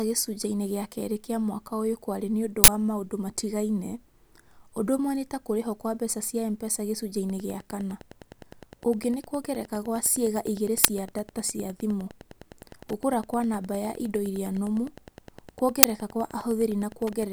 gĩcunjĩ-inĩ gĩa kerĩ kĩa mwaka ũyũ kwarĩ niũndũ wa maũndũ matigainĩ. ũndu ũmwe nĩ ta kũrĩhwo kwa mbeca cia M-Pesa gĩcunjĩ-inĩ gĩa kana. ũngi nĩ kwongerereka gwa ciĩga igĩrĩ cia data cia thimu. Gũkũra kwa namba ya indo iria nũmu. Kwongerereka kwa ahũthĩri na kwongerereka